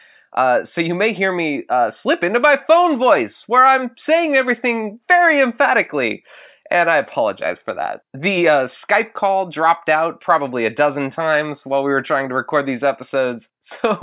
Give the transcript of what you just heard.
Uh, so you may hear me uh, slip into my phone voice, where I'm saying everything very emphatically and I apologize for that. The uh, Skype call dropped out probably a dozen times while we were trying to record these episodes, so